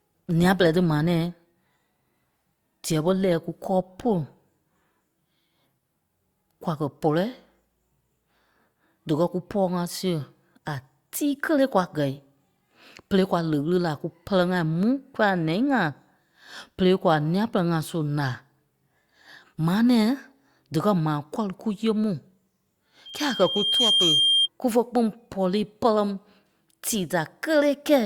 ǹîa pɛlɛɛi tí maa nɛ̃ɛi dîa ɓé lɛɛi kú kɔ́ɔ pôlu. Kwa kɛ̀ pɔlɔi, díkɛ kú pɔ́ɔ ŋá siɣe a tíi kélee kwa gɛ̂i, berei kwa leɣi ɣili la kú pɛ́rɛ ŋai mu kûai a nɛi ŋa, berei kwa nîa pɛlɛɛ ŋa soŋ la. Maa nɛ̃ɛi díkɛ maa kɔ́ri kú yée mu. Kɛ́ɛ a kɛ̀ kú tûa pere, kúfe kpîŋ pɔrii pɛ́rɛ mu tii da kélee kɛ̂i,